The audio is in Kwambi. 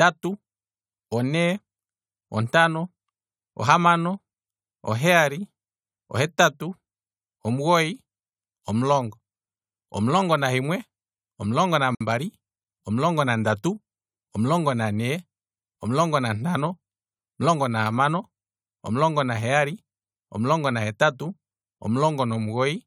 ondatu, one, ontano, ohamano, oheyali, ohetatu, omugoyi, omulongo, omulongo nahimwe, omulongo nambali, omulongo nandatu, omulongo niine, omulongo nantano, omulongo nahamano, omulongo naheyali, omulongo nahetatu, omulongo nomugoyi,